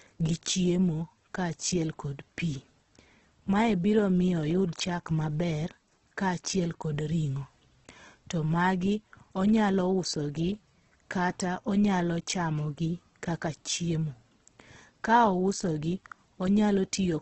gi chiemo ka chiel kod pi, mae biro miyo oyud chak maber kae achiel kod ringo, to magi onyalo usogi kata onyalo chamogi kaka chiemo, ka ousogi onyalo tiyo